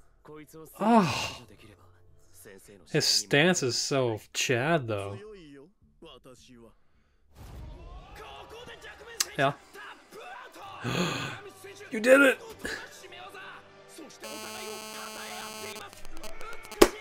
Oh. His stance is so Chad, though. Yeah. you did it!